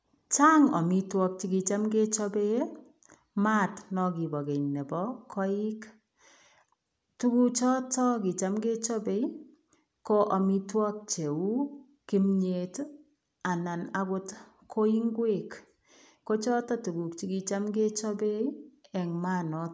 Chaang amitwagiik che kuchaam kechape, maat naan kibaa keeny nebo koik, tuguuk chotoon kicham kechapei ii ko amitwagiik che uu kimyet ii anan akoot ko ngemeek ko chotoon tuguuk chetam kechapeen en maat notoon.